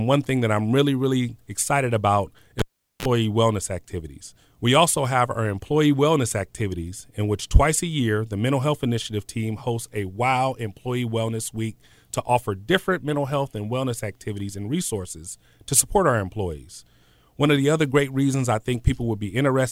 one thing that I'm really, really excited about is employee wellness activities. We also have our employee wellness activities, in which twice a year, the Mental Health Initiative team hosts a WOW Employee Wellness Week to offer different mental health and wellness activities and resources to support our employees. One of the other great reasons I think people would be interested